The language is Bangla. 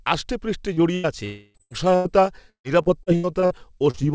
আষ্টেপৃষ্টে জড়িয়ে আছে, অসহায়তা, নিরাপত্তাহীনতার, ও